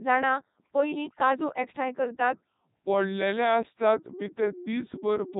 जाणां पयलीं काजू एकठांय करतात पडलेले आसतात बी ते दीसभर